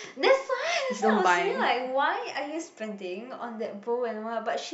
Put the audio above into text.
that's why that's why I was saying like why are you spending on that bow and what but she